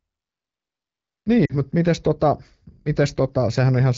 Niin, mutta mites tota, mites tota, sehän on ihan